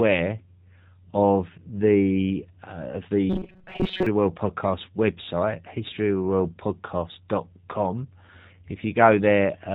aware of the uh, of the History of the World podcast website, historyoftheworldpodcast.com patreon.com. If you go there,